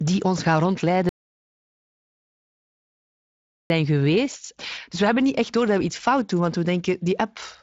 die ons gaan rondleiden, zijn geweest. Dus we hebben niet echt door dat we iets fout doen, want we denken, die app